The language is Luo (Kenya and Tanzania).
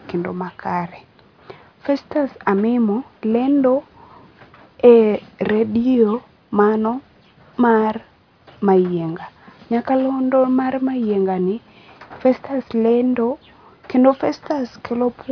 kendo makare. Festus Amimo lendo e redio mano mar Mayienga. Nyakalondo mar mayiengani, Festus lendo kendo Festus kelo